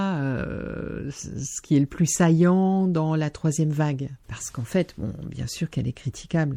euh, ce qui est le plus saillant dans la troisième vague. Parce qu'en fait, bon, bien sûr qu'elle est critiquable,